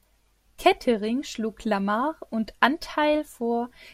Kettering schlug Lamarr und Antheil vor,